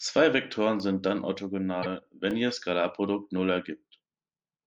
Zwei Vektoren sind dann orthogonal, wenn ihr Skalarprodukt null ergibt.